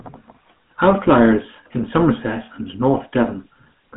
Outliers in Somerset and north Devon